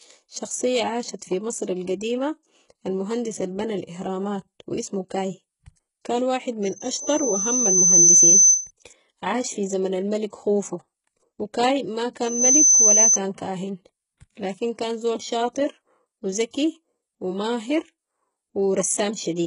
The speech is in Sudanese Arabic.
شخصية عاشت في مصر القديمة، المهندس البنى الإهرامات واسمو كاي كان واحد من أشطر واهم المهندسين، عاش في زمن الملك خوفو وكاي ما كان ملك ولا كان كاهن، لكن كان زول شاطر وزكي وماهر ورسام شديد